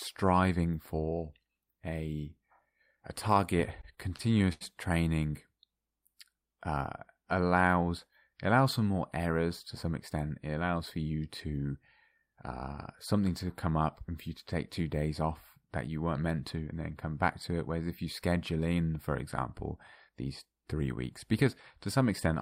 striving for a a target. Continuous training uh, allows allows for more errors to some extent. It allows for you to uh, something to come up and for you to take two days off that you weren't meant to, and then come back to it. Whereas if you schedule in, for example, these three weeks, because to some extent